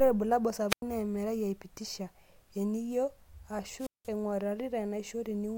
ilbulabul sapukin naa emerai aipitasha eniyio aashu eng'uarrata enaisho teninguaa.